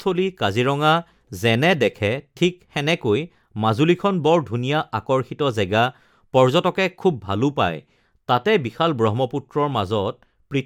কাজিৰঙা যেনে দেখে ঠিক সেনেকৈ মাজুলীখন বৰ ধুনীয়া আকৰ্ষিত জেগা পৰ্যটকে খুব ভালো পায় তাতে বিশাল ব্ৰহ্মপুত্ৰৰ মাজত